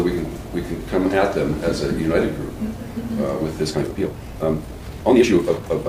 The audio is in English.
we can we can come at them as a united group uh, with this kind of appeal. Um, on the issue of, of, of, of,